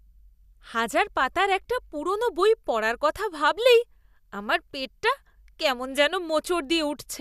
হাজার পাতার একটা পুরনো বই পড়ার কথা ভাবলেই আমার পেটটা কেমন যেন মোচড় দিয়ে উঠছে।